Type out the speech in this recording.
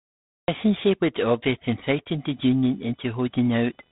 efficiency was obvious and frightened the union into holding out